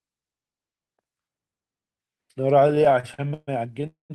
نار عالية عشان ما يعجنش